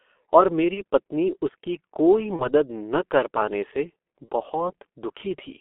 और मेरी पत्नी उसकी कोई मदद न कर पाने से बहुत दुखी थी।